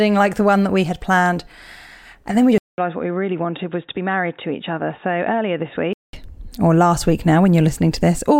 like the one that we had planned. And then we just realised what we really wanted was to be married to each other. So earlier this week, or last week now, when you're listening to this, or